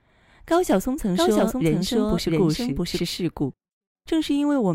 高晓松曾说：“人生不是故事，是事故。正是因为我